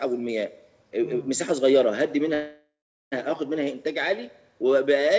والمياه مساحه صغيره هدي منها اخد منها انتاج عالي وباقل